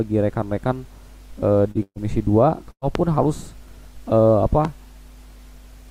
bagi rekan-rekan e, di Komisi 2 kalaupun harus e, apa